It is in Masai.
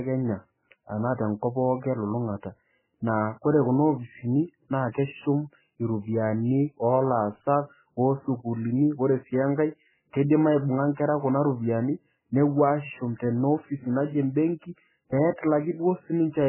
Kenya enaa tenkop pookin te lulung'ata naa kore Kuna opisini naa keshum iropiani olaasak, osukuuluni. Ore sii enkae kidim aibung'a nkera Kuna ropiani nepuo ashum tena ofisi naji embenki pee etilaki duo sininje